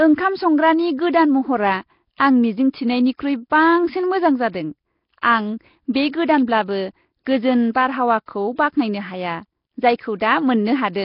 ओंखाम संग्रानि गोदान महरआ आं मिजिं थिनायनिख्रुइ बांसिन मोजां जादों, आं बे गोदानब्लाबो गोजोन बारहावाखौ बाख्नायनो हाया, जायखौ दा मोननो हादों।